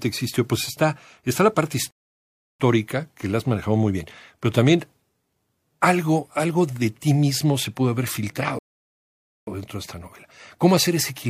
existió, pues está, está la parte histórica, que la has manejado muy bien, pero también algo, algo de ti mismo se pudo haber filtrado dentro de esta novela. ¿Cómo hacer ese